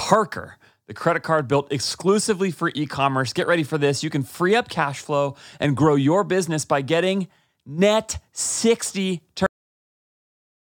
Parker the credit card built exclusively for e commerce. Get ready for this. You can free up cash flow and grow your business by getting net 60